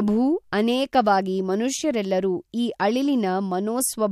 ಪ್ರಭೂ ಅನೇಕವಾಗಿ ಮನುಷ್ಯರೆಲ್ಲರೂ ಈ ಅಳಿಲಿನ